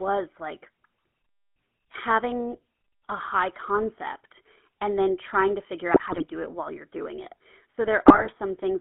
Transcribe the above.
was like having a high concept and then trying to figure out how to do it while you're doing it. So there are some things